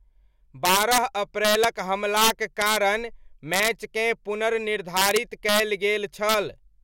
बारह अप्रैलक हमलाक कारण मैचकेँ पुनर्निर्धारित कयल गेल छल।